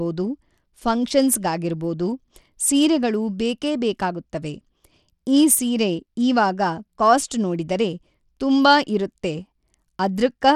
ಫಂಕ್ಷನ್ಸ್‌ಗಾಗಿರ್ಬೋದು ಸೀರೆಗಳು ಬೇಕೆ ಬೇಕಾಗುತ್ತವೆ ಈ ಸೀರೆ ಈವಾಗ ಕಾಶ್ಟ್ ನೋಡಿದರೆ ತುಂಬ ಇರುತ್ತೆ ಅದೃಕ್ಕ